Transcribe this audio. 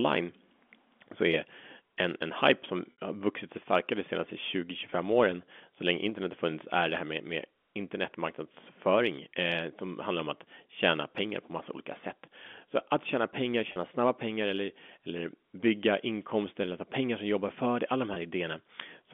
online så är en, en hype som har vuxit sig starkare de senaste 20-25 åren, så länge internet har funnits, är det här med, med internetmarknadsföring eh, som handlar om att tjäna pengar på massa olika sätt. Så att tjäna pengar, tjäna snabba pengar eller, eller bygga inkomster eller ta pengar som jobbar för det. alla de här idéerna.